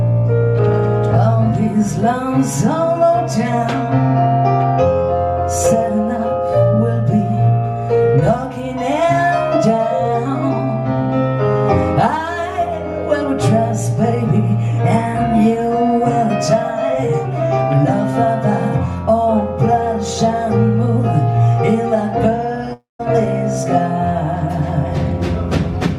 been All these all solo time